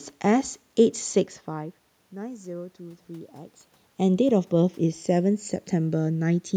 S eight six five nine Zero two three X and Date of birth IS seven September nineteen